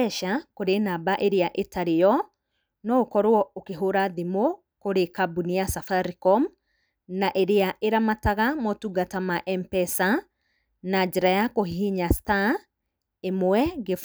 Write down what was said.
mbeca kũrĩ namba ĩrĩa ĩtarĩ yo, no ũkorwo ũkĩhũra thimũ kũrĩ kambuni ya Safaricom na ĩrĩa ĩramataga motungata ma M-Pesa, na njĩra ya kũhihinya star ĩmwe, gĩbũgũ,